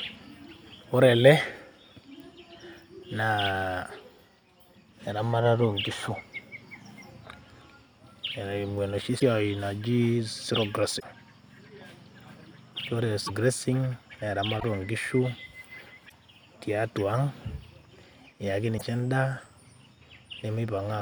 ore ele naa eramatata onkishu eimu enoshi siai naji zero grazing ore grazing naa eramatata onkishu tiatua ang iyaki ninche endaa nemeipang